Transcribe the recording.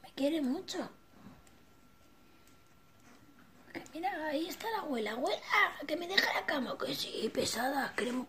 quiere mucho. Mira, ahí está la abuela. Abuela, que me deja la cama. Que sí, pesada, Queremos